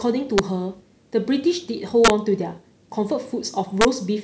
according to her the British did hold on to their comfort foods of roast beef